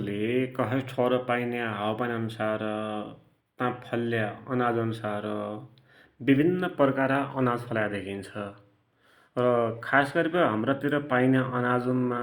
कसै ठौर पाइन्या हावापानी अन्सार ता फल्या अनाज अन्सार विभिन्न प्रकारका अनाज फलाया धेकिन्छ र खासगरिवटि हमरातिर पाइन्या अनाजुनमा